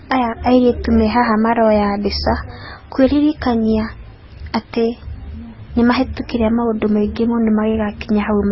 aya airĩtu me haha maroya mbica kwĩririkania atĩ nĩmahetũkĩire maũndũ maingĩ mũno magĩgakinya hau